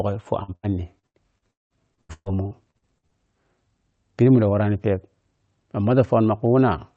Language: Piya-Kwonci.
for ampanni ti phomun pee mehawarani phep ɗan muzii fohna ka wuna